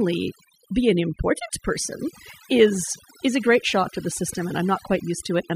be an important person is is a great shock to the system, and I'm not quite used to it. And